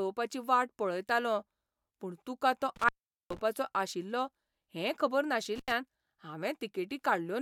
पळोवपाची वाट पळयतालों, पूण तुका तो पळोवपाचो आशिल्लो हें खबर नाशिल्ल्यान हांवें तिकेटी काडल्यो